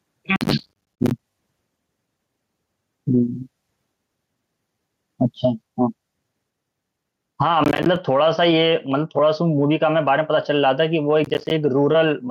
हम्म। अच्छा हाँ हाँ मतलब थोड़ा सा ये मतलब थोड़ा सा मूवी का हमें बारे में पता चल रहा था कि वो एक जैसे एक रूरल